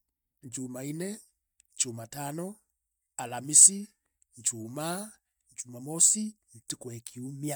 njumanne, njumatano, alamisi, njumaa, njumamosi ntuku e kiumia.